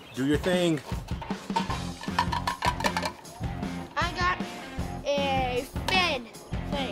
do your thing. I got a Finn thing,